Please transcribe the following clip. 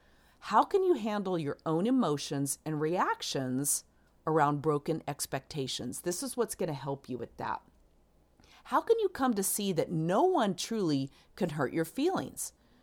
How can you handle your own emotions and reactions around broken expectations? This is what's going to help you with that. How can you come to see that no one truly can hurt your feelings?